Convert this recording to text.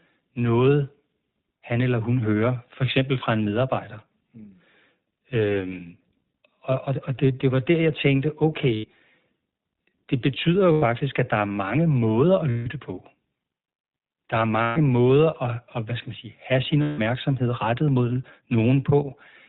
noget, han eller hun hører, for eksempel fra en medarbejder. Mm. Øhm, og og, og det, det var der, jeg tænkte, okay, det betyder jo faktisk, at der er mange måder at lytte på. Der er mange måder at, at hvad skal man sige, have sin opmærksomhed rettet mod nogen på.